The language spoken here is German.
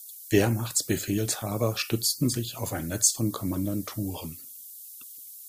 Wehrmachtbefehlshaber stützten sich auf ein Netz von Kommandanturen.